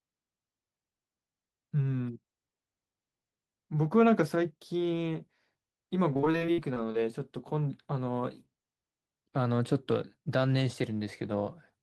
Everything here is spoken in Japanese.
うん。僕はなんか最近、今ゴールデンウィークなので、ちょっとこん、あの、あの、ちょっと断念してるんですけど、